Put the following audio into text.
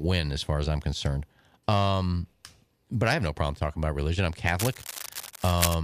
win, as far as I'm concerned. Um, but I have no problem talking about religion. I'm Catholic. Um,